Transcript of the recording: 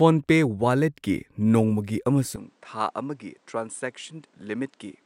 ꯐꯣꯟꯄꯦ ꯋꯥꯂꯦꯠꯀꯤ ꯅꯣꯡꯃꯒꯤ ꯑꯃꯁꯨꯡ ꯊꯥ ꯑꯃꯒꯤ ꯇ꯭ꯔꯥꯟꯖꯦꯛꯁꯟ ꯂꯤꯃꯤꯠꯀꯤ